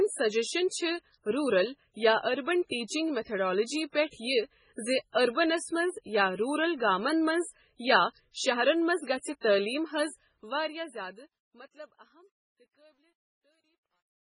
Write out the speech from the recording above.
suggestion چھِ rural یا urban teaching methodology پٮ۪تھ یہِ زِ أربنس منٛز یا روٗرَل گامن منٛز یا شہرن منٛز گژھِ تعلیٖم حظ واریاہ زیادٕ مطلب اہم تہٕ قٲبل تعریٖف آسٕنۍ